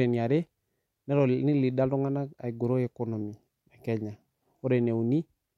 eniare nilida iltunganak aigrow economy ekenya. Ore eneuni